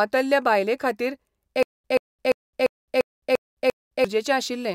गांवांतल्य बायले खातीर गरजेचें आशिल्लें.